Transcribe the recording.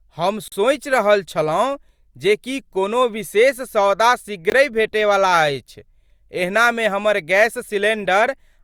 हम सोचि रहल छलहुँ जे की कोनो विशेष सौदा शीघ्रहि भेटैवला अछि। एहनामे हमर गैस सिलेंडर